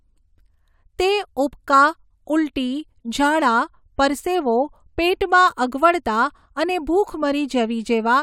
તે ઊબકા, ઊલટી, ઝાડા, પરસેવો, પેટમાં અગવડતા અને ભૂખ મરી જવી જેવા